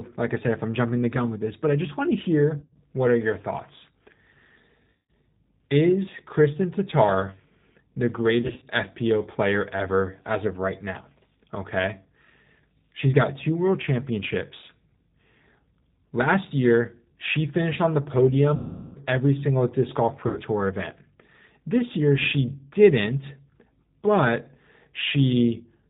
like I said, if I'm jumping the gun with this, but I just want to hear what are your thoughts. Is Kristin Tattar the greatest FPO player ever as of right now? Okay. She's got two world championships. Last year, she finished on the podium every single Disc Golf Pro Tour event. This year, she didn't, but she